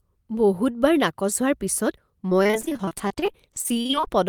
বহুতবাৰ নাকচ হোৱাৰ পিছত মই আজি হঠাতে চি.ই.অ'.